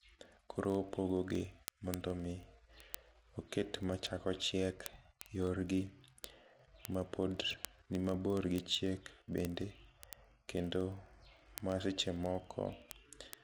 koro opogogi mondo mi oket machako chiek yorgi, mapod ni mabor gichiek bende kendo mar seche moko